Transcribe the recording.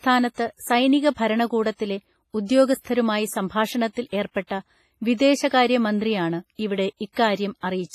തലസ്ഥാനത്ത് സൈനിക ഭരണകൂടത്തിലെ ഉദ്യോഗസ്ഥരുമായി സംഭാഷണത്തിൽ ഏർപ്പെട്ട വിദേശകാര്യമന്ത്രിയാണ് ഇവിടെ ഇക്കാര്യം അറിയിച്ചത്